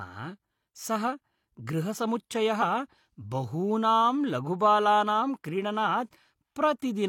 सः गृहसमुच्चयः बहूनां लघुबालानां क्रीडनात् प्रतिदिनं